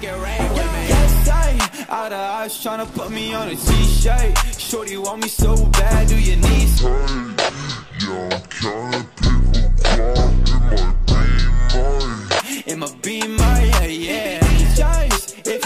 it rain with me? Yes, I out of eyes tryna put me on a t-shirt. Shorty want me so bad, do your knees hurt? Yeah, I'm counting paper crop in my beam beamer, in my beamer, yeah, yeah. If